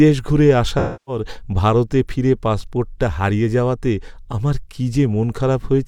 ঘুরে আসার ভারতে ফিরে পাসপোর্টটা হারিয়ে যাওয়াতে আমার কী যে মনখারাপ হয়েছে